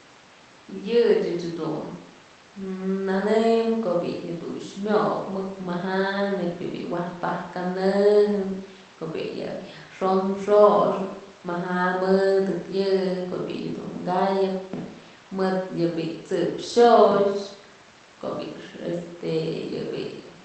Yëch ëch dun nënëm ko'o bi'i dun myop mëk maja'a neyb yë bi'i waj pak kanëjën ko'o bi'i yë yajxon xoxëp maja'a mëdëk yë ko'o bi'i dun kayëp mëd yë bi'i t'sëp xyox ko'o bi'i este bi'i